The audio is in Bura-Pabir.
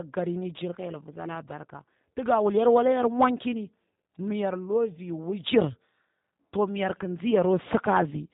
garinijiri ka hyel vitsala barka, ti ga wul yaru wala yer mwonki ni mi yar lukwa vir wujir mi